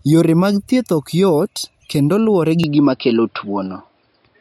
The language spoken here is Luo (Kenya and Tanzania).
Yore mag thieth ok yot, kendo luwore gi gima kelo tuwono.